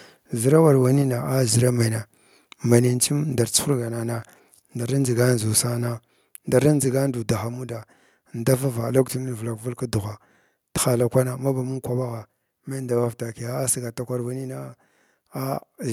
zira war wanina a ʒira menye, menyen tsin ndar chuhurganana ndar nidʒganan dussana, ndar nidʒigan duudagha muda ndaviva kkwti nud vulak vulg kdulghwa tihala kwana haba mung kwaɓagha mai ndavav takiya a asiga fakwar wanina a